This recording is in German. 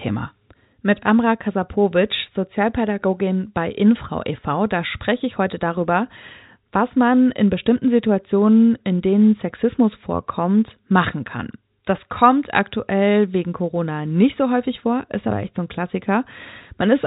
Thema. Mit Amra Kasapovic, Sozialpädagogin bei Infrau e.V., da spreche ich heute darüber, was man in bestimmten Situationen, in denen Sexismus vorkommt, machen kann. Das kommt aktuell wegen Corona nicht so häufig vor, ist aber echt so ein Klassiker. Man ist